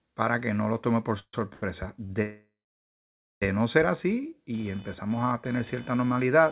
para que no lo tome por sorpresa. De no ser así y empezamos a tener cierta normalidad dentro de una semana, alabado sea el